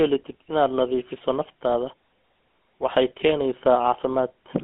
yeelatid inaad nadiifiso naftaada waxay keenaysaa caafimaad.